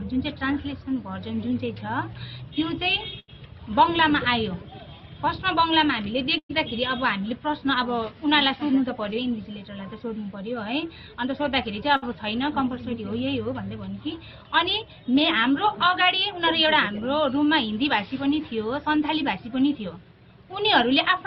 जुन चाहिँ translation version जुन चाहिँ छ त्यो चाहिँ बङ्गलामा आयो फर्स्टमा बङ्गलामा हामीले देख्दाखेरि अब हामीले प्रश्न अब उनीहरूलाई सोध्नु त पऱ्यो इङ्ग्लिस लेटरलाई त सोध्नु पऱ्यो है अन्त सोद्धाखेरि चाहिँ अब छैन कम्पलसरी हो यही हो भन्दै भन्यो कि अनि मे हाम्रो अगाडि उनीहरू एउटा हाम्रो रुममा हिन्दी भाषी पनि थियो सन्थाली भाषी पनि थियो उनीहरूले आफ्नो